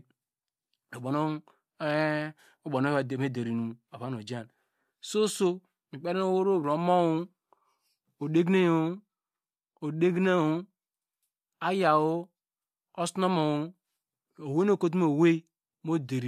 soso mi kperi nu oweivro weivro omo odegineye odegina ayaw osinomo owei nu ododero